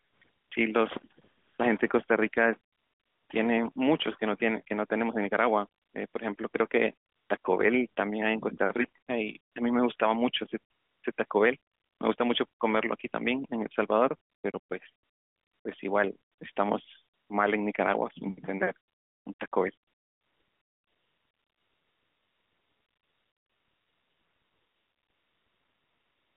Sí, los, la gente de Costa Rica tiene muchos que no tienen que no tenemos en Nicaragua. Eh, por ejemplo, creo que Taco Bell también hay en Costa Rica y a mí me gustaba mucho ese, ese Taco Bell. Me gusta mucho comerlo aquí también, en El Salvador, pero pues, pues igual estamos mal en Nicaragua sin tener un Taco Bell.